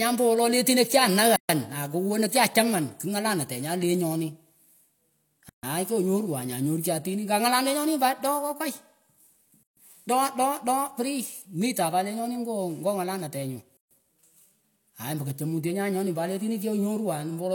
ombo wolo lehtinah kyanaagh akowanah kyachaman kihngulahtanenyan lenyonih aai kyonyorwan nyah anyorchan atinih kangalal lenyonih pat doh kohkai doh doh doh free mihtan pat nyoh ngoh ngalahnatenyun aai mekahchemutyenyah nyonih pat letinih kyohnyorwan mbolo